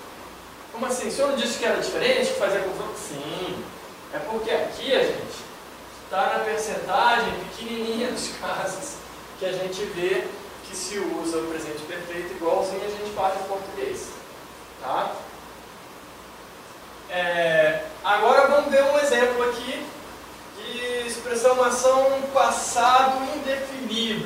Como assim? O senhor disse que era diferente, que fazia confronto? Sim. É porque aqui a gente está na percentagem pequenininha dos casos que a gente vê que se usa o presente perfeito igualzinho a gente faz em português. Tá? É, agora vamos ver um exemplo aqui de expressão ação passado indefinido.